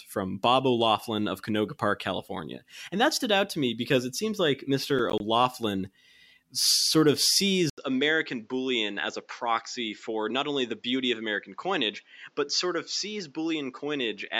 From Bob O'Laughlin of Canoga Park, California. And that stood out to me because it seems like Mr. O'Laughlin sort of sees American bullion as a proxy for not only the beauty of American coinage, but sort of sees bullion coinage